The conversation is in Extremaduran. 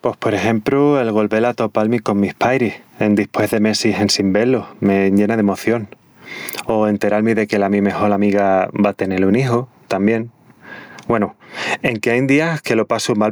Pos por exempru... el golvel a atopal-mi con mis pairis... endispués de mesis en sin vé-lus m'enllena d'emoción. O enteral-mi de que la mi mejol amiga va a tenel un iju, tamién... Güenu, enque ain días que lo passu mal